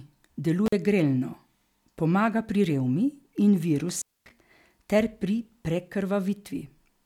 deluje grelno, pomaga pri revmi in virusih ter pri prekrvavitvi.